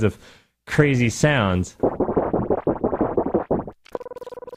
of crazy sounds.